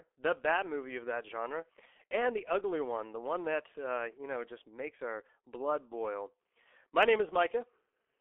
the bad movie of that genre, and the ugly one, the one that, uh, you know, just makes our blood boil. My name is Micah.